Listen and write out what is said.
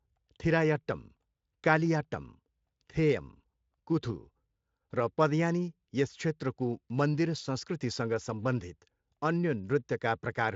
थिरायट्टम, कालियाट्टम, थेयम, कुथु र पदयानी यस क्षेत्रको मन्दिर संस्कृतिसँग सम्बन्धित अन्य नृत्यका प्रकारहरू